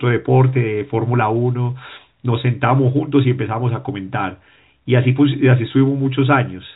deporte, de Fórmula uno nos sentábamos juntos y empezamos a comentar. Y así, pues, y así estuvimos muchos años.